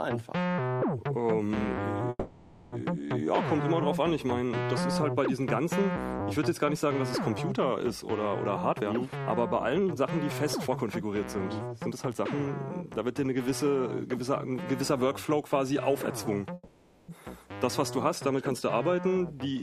einfach. Ähm, ja, kommt immer drauf an. Ich meine, das ist halt bei diesen ganzen, ich würde jetzt gar nicht sagen, dass es Computer ist oder, oder Hardware, aber bei allen Sachen, die fest vorkonfiguriert sind, sind es halt Sachen, da wird dir eine gewisse, gewisser, ein gewisser Workflow quasi auferzwungen. Das, was du hast, damit kannst du arbeiten. Die